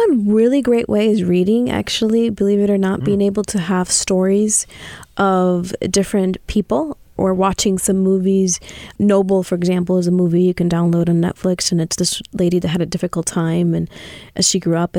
one really great way is reading, actually, believe it or not, mm. being able to have stories of different people or watching some movies. Noble, for example, is a movie you can download on Netflix, and it's this lady that had a difficult time, and as uh, she grew up,